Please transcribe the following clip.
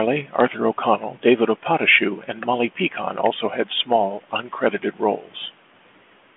Marley, Arthur O'Connell, David Opatoshu, and Molly Picon also had small, uncredited roles.